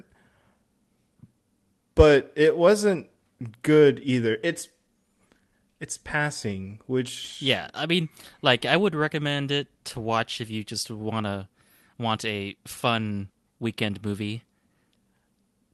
but it wasn't good either. It's it's passing, which yeah, I mean, like I would recommend it to watch if you just wanna want a fun weekend movie